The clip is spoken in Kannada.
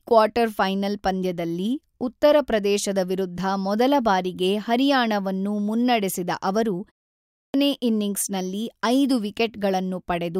ಕ್ವಾರ್ಟರ್‌ಫೈನಲ್ ಪಂದ್ಯದಲ್ಲಿ, ಉತ್ತರ ಪ್ರದೇಶದ ವಿರುದ್ಧ ಮೊದಲ ಬಾರಿಗೆ ಹರಿಯಾಣವನ್ನು ಮುನ್ನಡೆಸಿದ ಅವರು ಎರಡನೇ ಇನ್ನಿಂಗ್ಸ್‌ನಲ್ಲಿ ಐದು ವಿಕೆಟ್‌ಗಳನ್ನು ಪಡೆದು